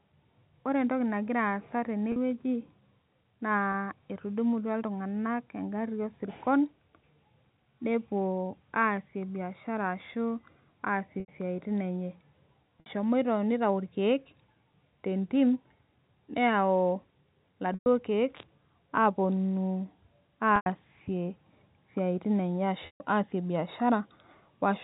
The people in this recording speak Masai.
ore entoki nangira asa teneweuji naa etudumuatua iltungana engari osirkon nepuo asie biashara ashu asie isiatin enye eshomoito nepuo aitayu ilkeek tiatua entim, neyau iladuo keek aponu asie isiatin enye ashu asie biashara o ashu